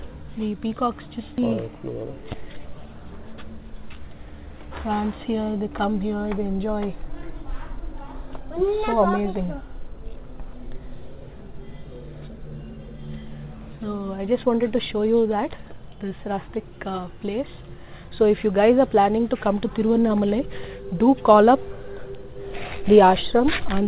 The peacocks just happily. Plants here, they come here, they enjoy. It's so amazing. So I just wanted to show you that this rustic uh, place. So if you guys are planning to come to Tiruvannamalai, do call up the ashram,